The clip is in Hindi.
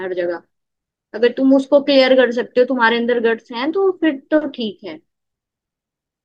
हर जगह अगर तुम उसको क्लियर कर सकते हो तुम्हारे अंदर गट्स हैं तो फिर तो ठीक है